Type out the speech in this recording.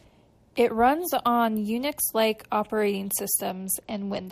It runs on Unix-like operating systems and